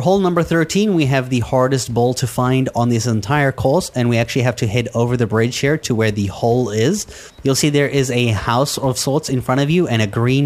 hole number 13, we have the hardest ball to find on this entire course, and we actually have to head over the bridge here to where the hole is. You'll see there is a house of sorts in front of you and a green